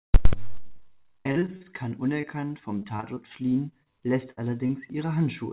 Alice kann unerkannt vom Tatort fliehen, lässt allerdings ihre Handschuhe